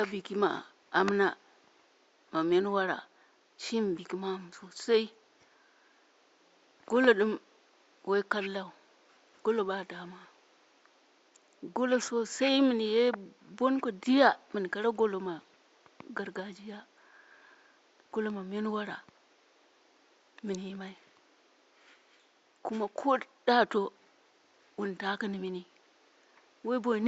biki ma amma ma menwara shimi biki mamu sosai goto ɗɨm woi kalku, goto badama goto sosai mɨnye bonko diya mɨn kare golo ma gargajiya golo ma menwara mɨn yimai. Kuma ko dato wunta gɨn mini. Woi boi